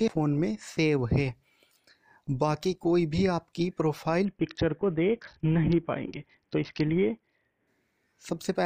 phone में save है बाकी कोई भी आपकी प्रोफाइल पिक्चर को देख नहीं पाएंगे तो इसके लिए सबसे